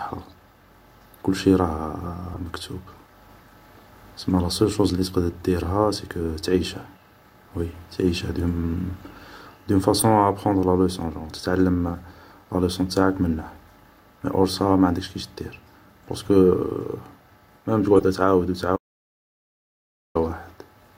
تاعها كلشي راه مكتوب سما لا سول شوز لي تقدر ديرها سكو تعيشه وي تعيشه دون فاصون أ أبخدوندغ لا لوصون جور تتعلم لا لوصون تاعك منه مي اور سا معندكش كيش دير باسكو مام تڨعد غير تعاود و تعاود واحد